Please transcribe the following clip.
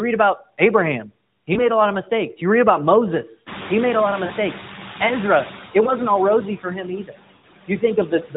read about Abraham, he made a lot of mistakes. You read about Moses, he made a lot of mistakes. Ezra, it wasn't all rosy for him either. You think of the,